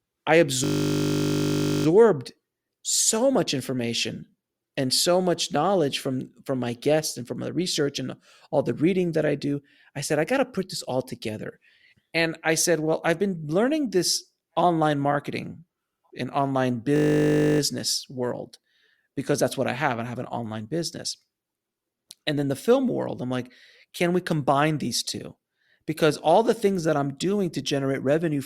I absorbed so much information and so much knowledge from from my guests and from the research and all the reading that I do. I said I got to put this all together. And I said, well, I've been learning this online marketing in online business world because that's what I have. I have an online business. And then the film world, I'm like, can we combine these two? Because all the things that I'm doing to generate revenue